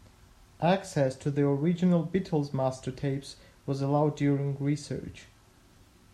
Access to the original Beatles master tapes was allowed during research.